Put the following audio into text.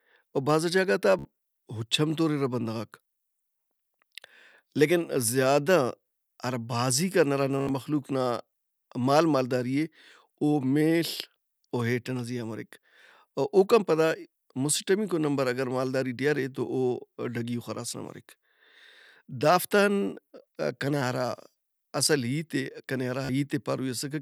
او بھازا جاگہ تا ہُچ ہم تورِرہ بندغاک۔ لیکن زیادہ ہرا بھازیکان ہرا ننا مخلوق نا مال مالداری اے او میڷ و ہیت ئنا زی آ مریک۔ اوکان پدا مُسٹمیکو نمبراکہ ارے مالداری ٹی ارے تواو ڈھگی و خراس نا مریک۔ دافت ان کنا ہرا اصل ہیت اے، کنے اصل ہرا ہیت ئے پاروئی اسکہ